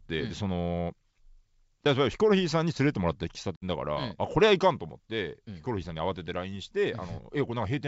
て、うん、でそのだからヒコロヒーさんに連れてもらった喫茶店だから、うん、あこれはいかんと思って、うん、ヒコロヒーさんに慌てて LINE して「うん、あのえこれなんか閉